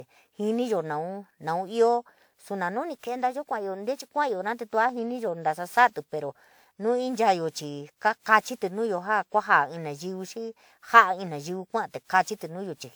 jiniyo naun, naun ioo, suna nuni kantayo kauyo ntíeni kua’ayona tua jiniyo ntasa saatí pero nuu inchayo chii kakachite nuyo, jaa kuaja inn nayiu, xii ja’a inn nayiu kua te cachití nuyo chii